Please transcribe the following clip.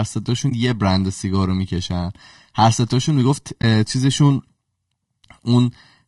ستاشون یه برند سیگار رو میکشن هر ستاشون میگفت چیزشون اون